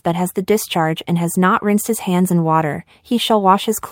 that has the discharge and has not rinsed his hands in water, he shall wash his